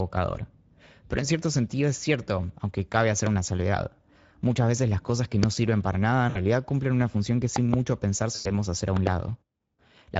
provocador. Pero en cierto sentido es cierto, aunque cabe hacer una salvedad. Muchas veces las cosas que no sirven para nada en realidad cumplen una función que sin mucho pensar solemos hacer a un lado. La